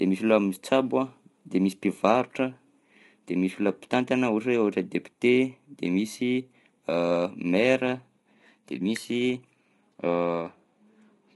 misy olona mitsabo a, de misy mpivarotra, de misy olona mpitantana ohatra hoe ohatra depiote, de misy maire, de misy